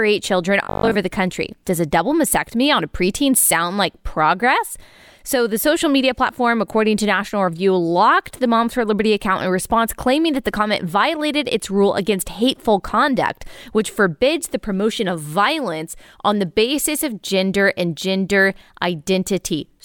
children all over the country. Does a double mastectomy on a preteen sound like progress? So, the social media platform, according to National Review, locked the Moms for Liberty account in response, claiming that the comment violated its rule against hateful conduct, which forbids the promotion of violence on the basis of gender and gender identity,